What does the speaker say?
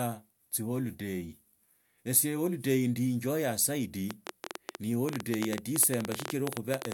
asiholiday ndienjoyezaidi niie holiday ya disemba sichira khuba